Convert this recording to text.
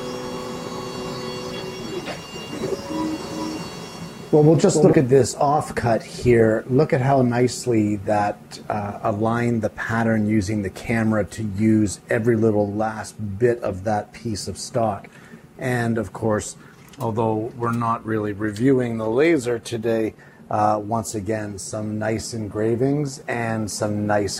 Well, we'll just look at this offcut here. Look at how nicely that uh, aligned the pattern using the camera to use every little last bit of that piece of stock. And of course, although we're not really reviewing the laser today, uh, once again, some nice engravings and some nice